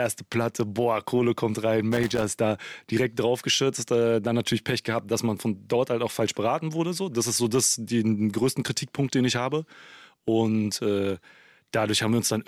erste Platte, boah, Kohle kommt rein, Major ist da, direkt draufgeschützt. Äh, dann natürlich Pech gehabt, dass man von dort halt auch falsch beraten wurde. So. Das ist so das, den größten Kritikpunkt, den ich habe. Und äh, dadurch haben wir uns dann